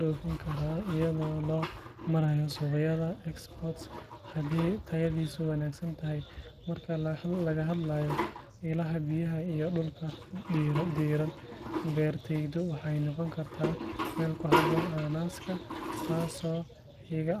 dhoofin karaa iyadoo loo marayo suuqyada export haddii tayadiisu wanaagsan tahay. Marka laga hadlayo ilaha biyaha iyo dhulka diirran, beertaydu waxay noqon kartaa meel ku habboon cananaaska, taas oo iga